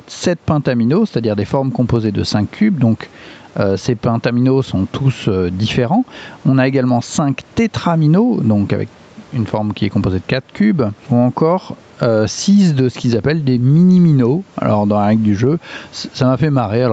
7 pentaminos, c'est-à-dire des formes composées de 5 cubes, donc euh, ces pentaminos sont tous euh, différents. On a également 5 tétraminaux donc avec une forme qui est composée de 4 cubes, ou encore 6 euh, de ce qu'ils appellent des mini-minos. Alors dans la règle du jeu, ça m'a fait marrer, alors